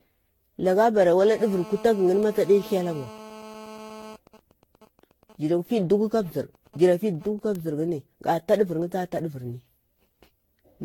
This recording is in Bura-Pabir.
Lakah abarah walah ɗuvur kuthaga ma tach thlagawa girafi ɗugu kah bzir khani tah taɗuuur ni kah taɗuuur kha